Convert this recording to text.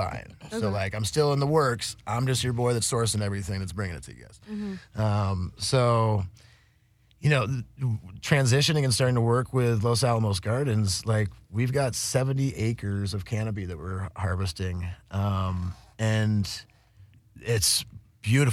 buying. Okay. So like I'm still in the works. I'm just your boy that's sourcing everything that's bringing it to you guys. Mm-hmm. Um, so you know, transitioning and starting to work with Los Alamos Gardens, like we've got 70 acres of canopy that we're harvesting, um, and it's beautiful